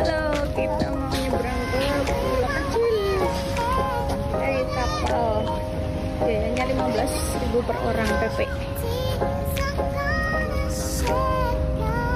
kita mau nyebrang ke pulau kecil dari kapal biayanya ribu per orang PP